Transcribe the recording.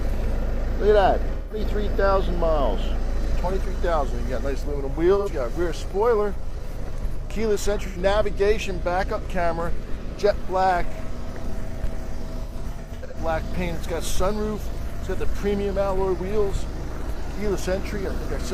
look at that, 23,000 miles. 23,000, you got nice aluminum wheels, you got rear spoiler, keyless entry, navigation, backup camera, jet black, jet black paint. It's got sunroof, it's got the premium alloy wheels, keyless entry. I think I said